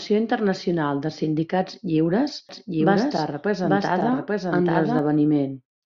Internacional de Sindicats Lliures va estar representada en l'esdeveniment.